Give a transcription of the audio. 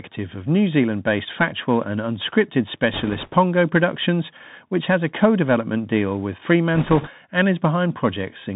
executive of New Zealand based factual and unscripted specialist Pango Productions, which has a co development deal with Fremantle and is behind projects